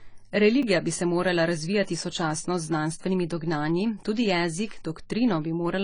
Religija bi se morala razvijati sočasno z znanstvenimi dognanji, tudi jezik, doktrino bi morala